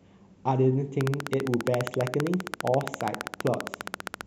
I didn't think it would bear slackening or side plots